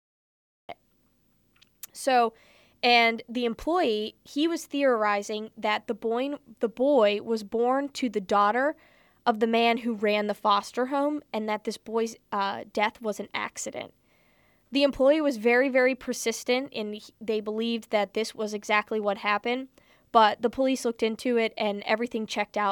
bassinets it. So, and the employee, he was theorizing that the boy, the boy was born to the daughter of the man who ran the foster home and that this boy's uh, death was an accident. The employee was very, very persistent, and they believed that this was exactly what happened. But the police looked into it and everything checked out,